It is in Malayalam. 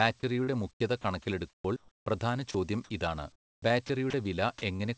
ബാറ്ററിയുടെ മുഖ്യത കണക്കിലെടുക്കുമ്പോൾ, പ്രധാന ചോദ്യം ഇതാണ്, ബാറ്ററിയുടെ വില എങ്ങനെ